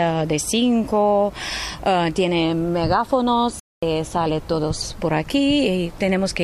de 5, uh, eh, tiene megáfonos que sale todos por aquí y tenemos que